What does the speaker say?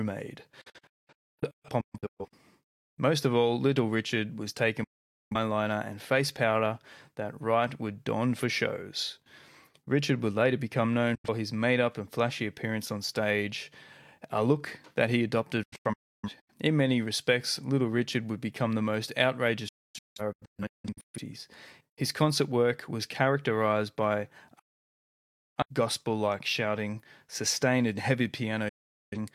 pomade, called a pompadour. Most of all, Little Richard was taken eyeliner and face powder that Wright would don for shows. Richard would later become known for his made up and flashy appearance on stage, a look that he adopted from Wright. In many respects, Little Richard would become the most outrageous rock star of the 1950s. His concert work was characterized by gospel like shouting, sustained and heavy piano